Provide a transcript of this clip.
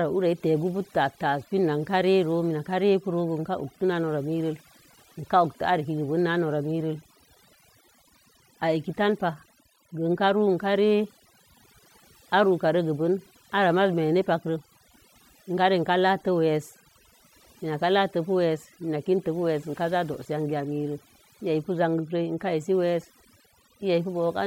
o̱tau, n noramii ron ikə otou, n noramii. i kətanba. Giə ben ikə re aro̱o̱ ukare ben irar maza uza menenk pə kə. Ikə lakə weesə, mina kə la kə weesə mina kə kit tə kə weesə, n kə za ikə, dosə yangiya ro̱o̱, iya i pu zakəi, ika esei weesə. Banda i kə iya ipu bo̱ru